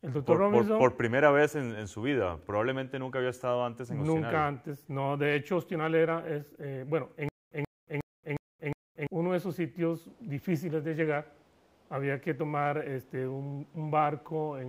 El doctor Robinson, por, primera vez en, su vida, probablemente nunca había estado antes en Ostional. Nunca antes, no, de hecho Ostional era, es, eh, bueno, en uno de esos sitios difíciles de llegar, había que tomar este, un, barco